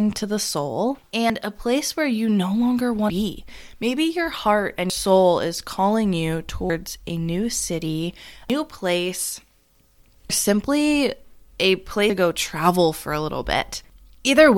to the soul, and a place where you no longer want be. Maybe your heart and soul is calling you towards a new city, new place, simply a place to go travel for a little bit. Either